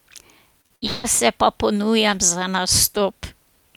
Jaz se pa ponujam za nastop.